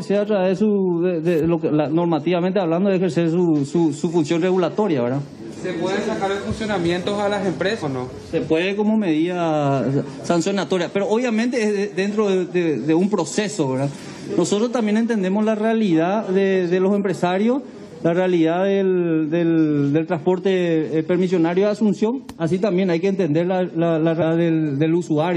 ejercer a través de su, lo normativamente hablando, debe ejercer su, función regulatoria, ¿verdad? ¿Se puede sacar el funcionamiento a las empresas o no? Se puede como medida sancionatoria, pero obviamente es dentro de, de un proceso, ¿verdad? Nosotros también entendemos la realidad de los empresarios la realidad del, transporte permisionario de Asunción, así también hay que entender la, realidad del, usuario,